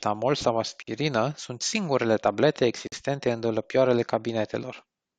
sau aspirină sunt singurele tablete existente în dulăpioarele cabinetelor.